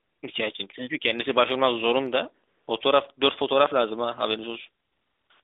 hikaye için. Çünkü kendisi başvurmak zorunda. Fotoğraf, dört fotoğraf lazım ha haberiniz olsun.